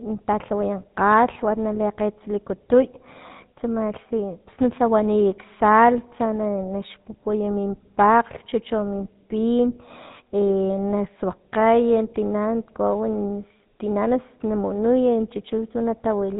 talhaway kgalhwat na li kgesilikutuy tsamalhi, pus nalhawaniy ksalsa naxpupuy min pakglhchu, ho min pin, i na suakgay tina kawawi stina na- na- na munuy chuchut na tawila